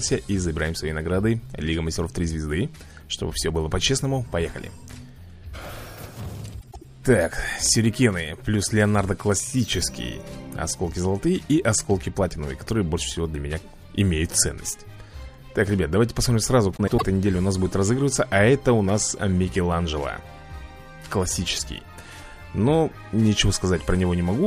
и забираем свои награды. Лига мастеров 3 звезды. Чтобы все было по-честному, поехали. Так, сюрикены, плюс Леонардо классический. Осколки золотые и осколки платиновые, которые больше всего для меня имеют ценность. Так, ребят, давайте посмотрим сразу, кто на этой неделе у нас будет разыгрываться. А это у нас Микеланджело. Классический. Но ничего сказать про него не могу,